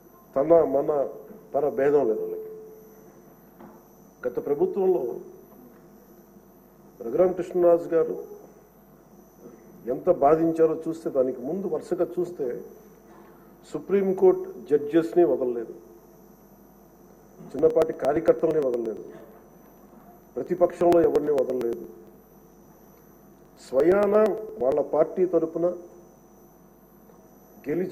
తన మన పర భేదం లేదు వాళ్ళకి గత ప్రభుత్వంలో రఘురామ కృష్ణరాజు గారు ఎంత బాధించారో చూస్తే దానికి ముందు వరుసగా చూస్తే సుప్రీంకోర్టు జడ్జెస్ని వదలలేదు చిన్నపాటి కార్యకర్తల్ని వదలలేదు ప్రతిపక్షంలో ఎవరిని వదలలేదు స్వయాన వాళ్ళ పార్టీ తరపున గెలిచి